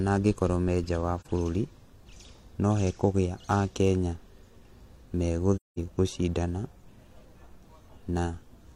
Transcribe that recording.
ona ngĩkorwo menja wa bũrũri, no hekũgĩa a Kenya megũthiĩ gũcindana, na